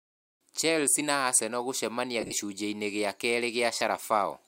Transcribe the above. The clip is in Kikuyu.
Chelsea na Arsenal gũcemania gĩcunjĩ-inĩ gĩa kerĩ kĩa Carabao